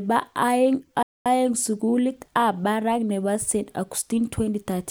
nebo aeng eng sukulit ab barak nebo st Augustine 2013.